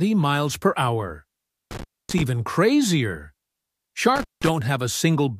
miles per hour. even crazier? Sharks don't have a single